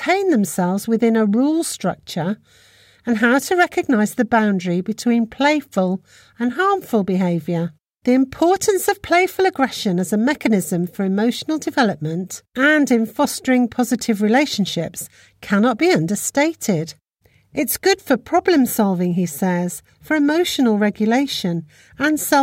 themselves within a rule structure, and how to recognise the boundary between playful and harmful behaviour. The importance of playful aggression as a mechanism for emotional development and in fostering positive relationships cannot be understated. It's good for problem solving, he says, for emotional regulation and self